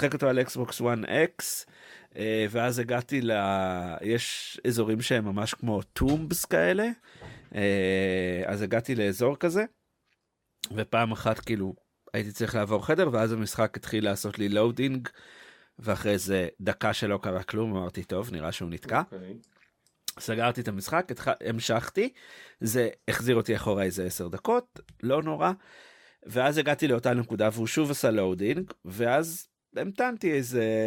אותו על אקסבוקס 1x אה, ואז הגעתי ל... יש אזורים שהם ממש כמו טומבס כאלה אה, אז הגעתי לאזור כזה ופעם אחת כאילו הייתי צריך לעבור חדר ואז המשחק התחיל לעשות לי לואודינג ואחרי איזה דקה שלא קרה כלום אמרתי טוב נראה שהוא נתקע. Okay. אוקיי. סגרתי את המשחק התח... המשכתי זה החזיר אותי אחורה איזה 10 דקות לא נורא ואז הגעתי לאותה נקודה והוא שוב עשה לואודינג ואז המתנתי איזה